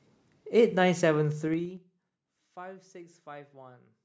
eight nine seven three five six five one